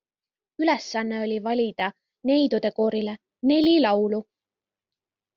Ülesanne oli valida neidudekoorile neli laulu.